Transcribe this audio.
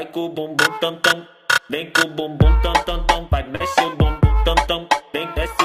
com o bumbum tam tam. Vem com o bumbum tam tam tam. Vai, mexe o bumbum tam tam. Vem, desce